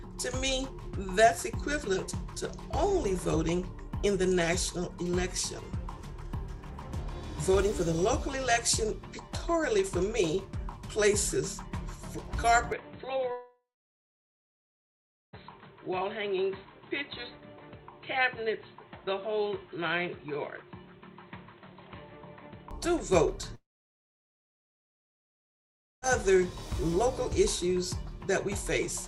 To me, that's equivalent to only voting in the national election. Voting for the local election, pictorially for me, places carpet, floors, wall hangings, pictures, cabinets, the whole nine yards. Do vote other local issues that we face,